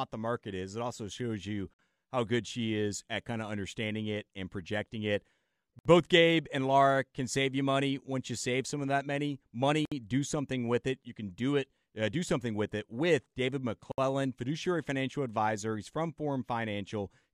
the market is. It also shows you how good she is at kind of understanding it and projecting it. Both Gabe and Laura can save you money once you save some of that money. Money, do something with it. You can do it. Uh, do something with it with David McClellan, fiduciary financial advisor. He's from Forum Financial.